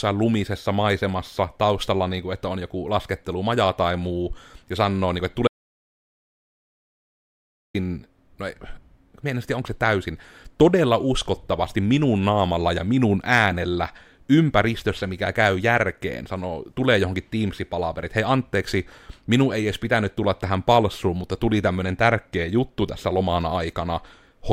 lumisessa maisemassa taustalla, niin kuin, että on joku laskettelumaja tai muu, ja sanoo, niin kuin, että tulet täysin, no ei, mielestäni onko se täysin, todella uskottavasti minun naamalla ja minun äänellä ympäristössä, mikä käy järkeen, sanoo, tulee johonkin Teams-palaverit, hei anteeksi, minun ei edes pitänyt tulla tähän palssuun, mutta tuli tämmöinen tärkeä juttu tässä lomana aikana,